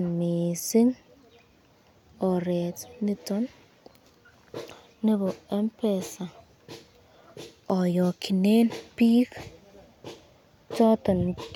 mising oret niton nebo Mpesa ayokyinen bik choton